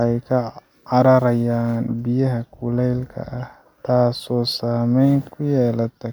ka cararayaan biyaha kuleylka ah, taasoo saameyn ku yeelata